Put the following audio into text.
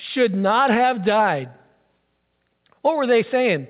should not have died? What were they saying?